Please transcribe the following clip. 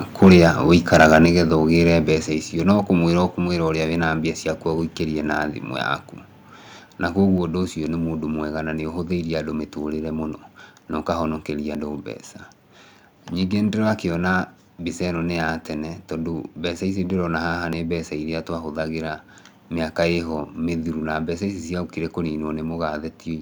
kũrĩa wĩikaraga, nĩgetha ũgĩre mbeca icio, no kũmũĩra ũkũmũĩra ũrĩa wĩna mbia ciaku agũikĩrie na thimũ yaku. Na koguo ũndũ ũcio nĩ mũndũ mwega na na nĩ ũhũthĩirie andũ mũtũrĩre mũno, na ũkahonokeria andũ mbeca. Ningĩ nĩ ndĩrakĩona mbica ĩno nĩ ya tene, tondũ mbeca ici ndĩrona haha nĩ mbeca irĩa twahũthagĩra mĩaka ĩho mĩthiru. Na mbeca ciokire kũninwo nĩ mũgathe ti